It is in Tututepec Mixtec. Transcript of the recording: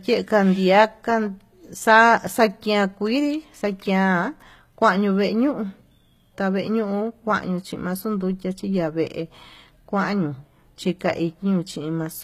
tayekandiaka xa'a kuen kankuidii xakian kuañu vee ñuu taveñuu kuañu chixavee nduchia xii ña'a vee kuañuu chikaiño chi